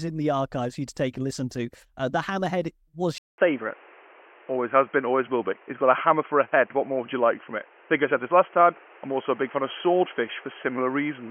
in the archives for you to take a listen to. Uh, the hammerhead was your favorite always has been, always will be. He's got a hammer for a head. What more would you like from it? I think I said this last time. I'm also a big fan of swordfish for similar reasons.